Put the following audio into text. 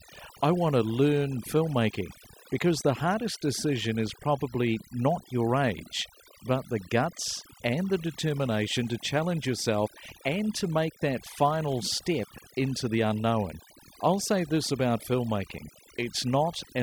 I want to learn filmmaking? Because the hardest decision is probably not your age, but the guts and the determination to challenge yourself and to make that final step into the unknown. I'll say this about filmmaking it's not an